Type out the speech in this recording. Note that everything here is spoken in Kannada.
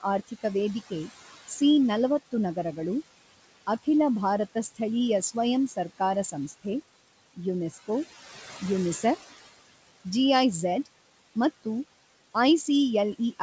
ಆರ್ಥಿಕ ವೇದಿಕೆ, ಸಿ ನಲವತ್ತು ನಗರಗಳು, ಅಖಿಲ ಭಾರತ ಸ್ಥಳೀಯ ಸ್ವಯಂ ಸರ್ಕಾರ ಸಂಸ್ಥೆ, ಯುನೆಸ್ಕೊ, ಯುನಿಸೆಫ್, ಜಿಐಝೆಡ್, ಮತ್ತು ಐಸಿಎಲ್ಇಐ